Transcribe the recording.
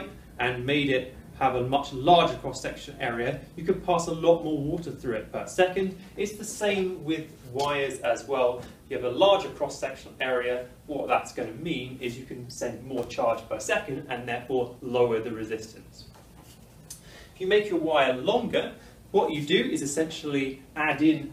and made it have a much larger cross-section area, you could pass a lot more water through it per second. It's the same with wires as well. If you have a larger cross-sectional area, what that's going to mean is you can send more charge per second and therefore lower the resistance. If you make your wire longer, what you do is essentially add in